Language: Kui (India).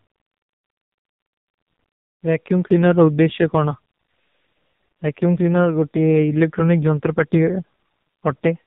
Vacuum cleaner ରୋ ଉଦେଶ କରନା। ଵ୍ଯାକ୍ଯୂମ କ୍ଲିନର ଗୋଟୀ ଇଲେକ୍ଟ୍ରୋନିକ ଜନ୍ତରପାଟୀ ହୋତେ।